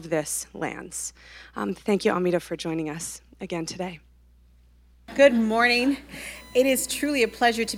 of this lands. Um, thank you, Almeda, for joining us again today. Good morning. It is truly a pleasure to